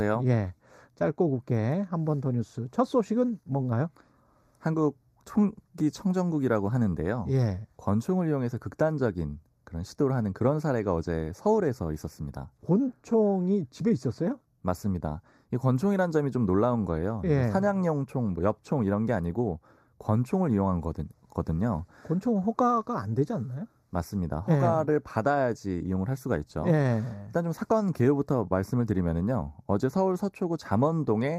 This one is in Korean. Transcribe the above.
예, 짧고 굵게 한 번 더 뉴스 첫 소식은 뭔가요? 한국 총기 청정국이라고 하는데요. 예. 권총을 이용해서 극단적인 그런 시도를 하는 그런 사례가 어제 서울에서 있었습니다. 권총이 집에 있었어요? 맞습니다. 이 권총이란 점이 좀 놀라운 거예요. 예. 사냥용 총, 뭐 엽총 이런 게 아니고 권총을 이용한 거거든요. 권총 은 허가가 안 되지 않나요? 맞습니다. 허가를 예. 받아야지 이용을 할 수가 있죠. 예. 일단 좀 사건 개요부터 말씀을 드리면은요. 어제 서울 서초구 잠원동에